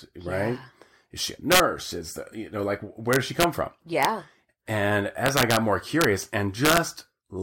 right? Yeah. Is she a nurse? Is the, you know, like, where does she come from? Yeah. And as I got more curious and just